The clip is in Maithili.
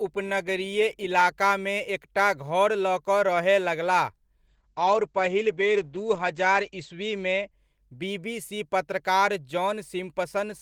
उपनगरीय इलाकामे एकटा घर लऽ कऽ रहय लगलाह, आओर पहिल बेर दू हजार ईस्वीमे, बीबीसी पत्रकार जॉन सिम्पसन